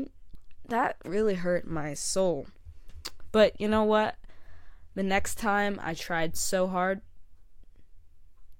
that really hurt my soul. But you know what? The next time I tried so hard.